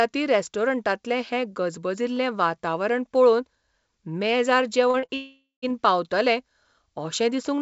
रातीं रेस्टॉरंटांतलें हें गजबजिल्लें वातावरण पळोवन मेजार जेवण बेगीन पावतलें अशें दिसूंक